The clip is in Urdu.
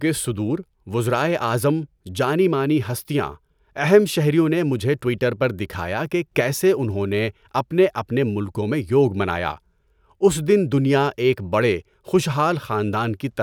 کے صدور، وزرائے اعظم، جانی مانی ہستیاں، اہم شہریوں نے مجھے ٹوئٹر پر دکھایا کہ کیسے انھوں نے اپنے اپنے ملکوں میں یوگ منایا۔ اس دن دنیا ایک بڑے خوشحال خاندان کی